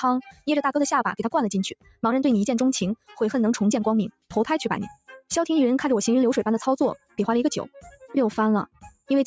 汤，捏着大哥的下巴给他灌了进去。盲人对你一见钟情，悔恨能重见光明，投胎去吧你。萧庭云看着我行云流水般的操作，比划了一个九六翻了。因为